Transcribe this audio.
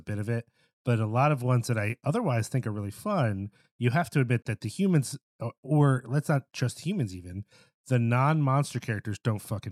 bit of it, but a lot of ones that I otherwise think are really fun, you have to admit that the humans, uh, or let's not just humans even, the non monster characters don't fucking